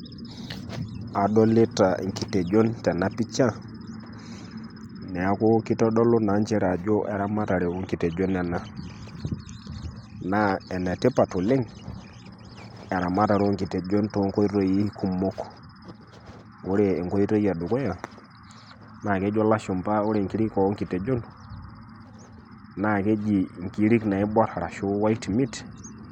Adolita inkitejon tena pisha, neaku keitodolu naa nchere ajo eramatare oo nkitejon ena. Naa ene tipat oleng' eramatare oo nkitejon too inkoitoi kumok, naa ore ekoitoi dukuya naa ejo ilashumba ore inkirik o nkitejon, naa keji inkiri naobor arashu white meat,